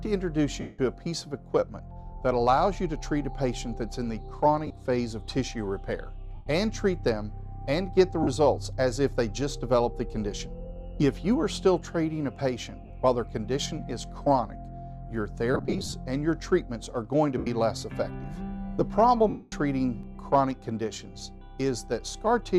to introduce to a piece of equipment that allows you to treat a patient that's in the chronic phase of tissue repair and treat them and get the results as if they just developed the condition. If you are still treating a patient while their condition is chronic, your therapies and your treatments are going to be less effective. The problem treating chronic conditions is that scar